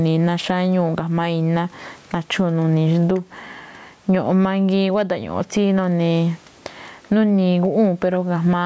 ná xáñuu̱ ga̱jma̱á iná, nachúu̱n nuni̱i̱ xndú. Ño̱ꞌo̱n mangiin guáda̱ꞌ ño̱ꞌo̱n tsí none̱, nuni̱i̱ guꞌwúu̱n pero ga̱jma̱á